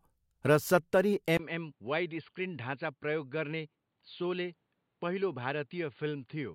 र सत्तरी MM widescreen ढाँचा प्रयोग गर्ने सोले पहिलो भारतीय फिल्म थियो।